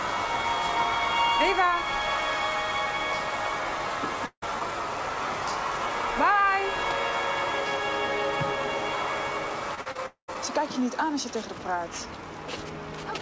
kijk je niet aan als je tegen haar praat.